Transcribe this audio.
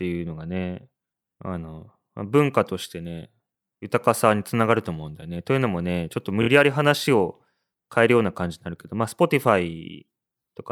ていうのがね、あの、文化としてね、豊かさにつながると思うんだよね。というのもね、ちょっと無理やり話を変えるような感じになるけど、まあ Spotify とか